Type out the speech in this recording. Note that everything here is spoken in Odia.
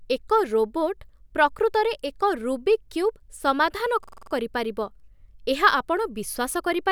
ଏକ ରୋବୋଟ୍ ପ୍ରକୃତରେ ଏକ 'ରୁବିକ୍ କ୍ୟୁବ୍' ସମାଧାନ କରିପାରିବ, ଏହା ଆପଣ ବିଶ୍ୱାସ